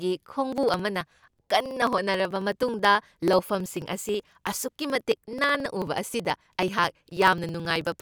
ꯈꯣꯡꯕꯨ ꯑꯃꯅ ꯀꯟꯅ ꯍꯣꯠꯅꯔꯕ ꯃꯇꯨꯡꯗ ꯂꯧꯐꯝꯁꯤꯡ ꯑꯁꯤ ꯑꯁꯨꯛꯀꯤ ꯃꯇꯤꯛ ꯅꯥꯟꯅ ꯎꯕ ꯑꯁꯤꯗ ꯑꯩꯍꯥꯛ ꯌꯥꯝꯅ ꯅꯨꯡꯉꯥꯏꯕ